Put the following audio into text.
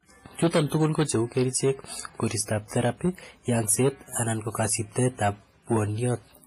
chuton tugul ko cheu kerichek, koristab therapy, yengset, anan ko kosiptoet ab bwoniot